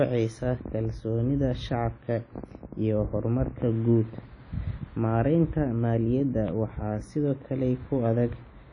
dhaawacaysa kalsoonida shacabka iyo horumarka guud. Maareynta maaliyadda waxaa sidoo kale ku adag